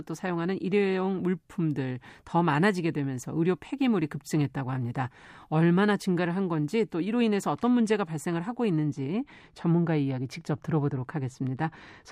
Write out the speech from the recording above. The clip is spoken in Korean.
또 사용하는 일회용 물품들 더 많아지게 되면서 의료 폐기물이 급증했다고 합니다. 얼마나 증가를 한 건지 또 이로 인해서 어떤 문제가 발생을 하고 있는지 전문가의 이야기 직접 들어보도록 하겠습니다.